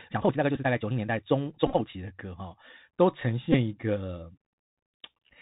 讲后期大概就是大概九零年代中中后期的歌哈，都呈现一个